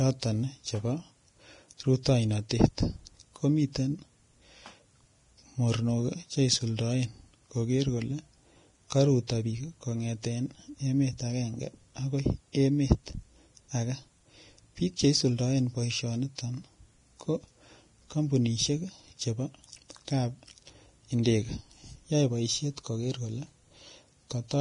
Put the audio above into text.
choton chebo rutoinotet, komiten mornook iih cheisuldoen kogeer kole koruto biik kongeten emet agenge agoi emet age, biik cheisuldoen boishoniton ko kombunishek iih chebo kap indege yoe boishet kogeer kole kotoret